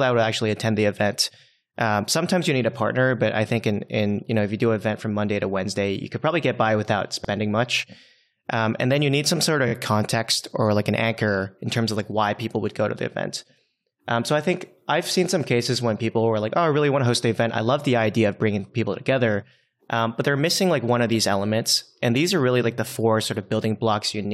that would actually attend the event. Um, sometimes you need a partner, but I think in, in, you know, if you do an event from Monday to Wednesday, you could probably get by without spending much. Um, and then you need some sort of context or like an anchor in terms of like why people would go to the event. Um, so I think I've seen some cases when people were like, "Oh, I really want to host the event. I love the idea of bringing people together," um, but they're missing like one of these elements, and these are really like the four sort of building blocks you